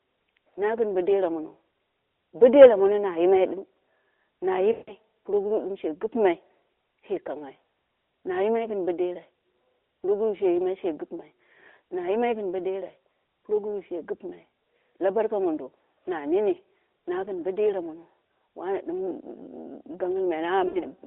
na gɨn bo dera meno, bo dera mono mi na yimai na yimai puguru dimshi ginimai, she kamghai nu yimai yin bo derai proguru shire dium she gipimai na imai yin bo derai, proguru she gipmai la barka mondo nu nene na girbo dera mmo wanan dim dauyile lume